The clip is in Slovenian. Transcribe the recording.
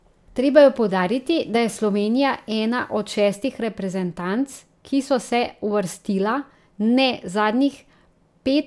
Treba je poudariti, da je Slovenija ena od šestih reprezentanc, ki so se uvrstila ne zadnjih pet